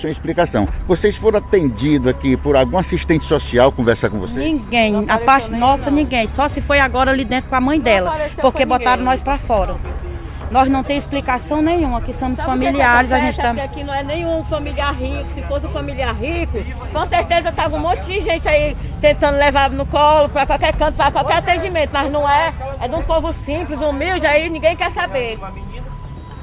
uma explicação. Vocês foram atendidos aqui por algum assistente social conversar com vocês? Ninguém, a parte nossa, não. ninguém. Só se foi agora ali dentro com a mãe dela, porque botaram ninguém. nós para fora. Nós não tem explicação nenhuma, aqui somos Sabe familiares. Que é que a gente tá... aqui não é nenhum familiar rico. Se fosse um familiar rico, com certeza tava um monte de gente aí tentando levar no colo, para qualquer canto, para qualquer atendimento. Mas não é. É de um povo simples, humilde, aí ninguém quer saber.